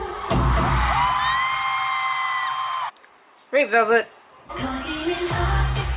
Red Velvet.